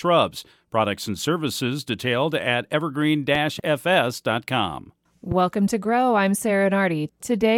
shrubs. Products and services detailed at evergreen fs.com. Welcome to Grow. I'm Sarah Nardi. Today